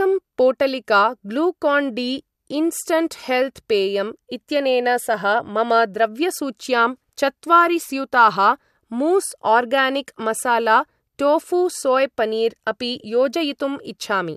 पोटलिका Glucon D instant health पेयम् इत्यनेन सह मम द्रव्यसूच्यां चत्वारि स्यूताः मूस् organic masala tofu soy paneer अपि योजयितुम् इच्छामि।